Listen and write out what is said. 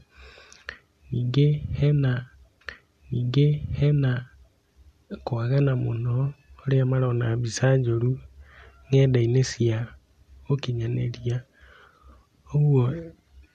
ningĩ hena kwagana mũno, harĩa marona mbica njoru ng'enda-inĩ cia ũkinyanĩria, ũguo